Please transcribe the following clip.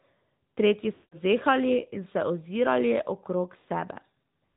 Tretji zehali in se ozirali okrog sebe.